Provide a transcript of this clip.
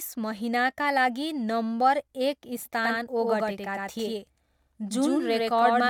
महिनाका लागि नम्बर एक स्थान ओगटेका थिए, जुन रेकर्डमा